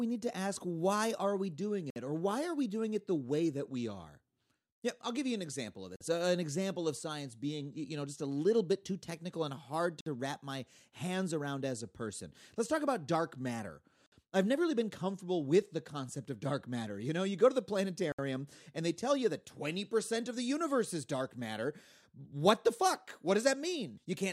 we need to ask why are we doing it or why are we doing it the way that we are? Yeah, I'll give you an example of this. Uh, an example of science being, you know, just a little bit too technical and hard to wrap my hands around as a person. Let's talk about dark matter. I've never really been comfortable with the concept of dark matter. You know, you go to the planetarium and they tell you that 20% of the universe is dark matter. What the fuck? What does that mean? You can't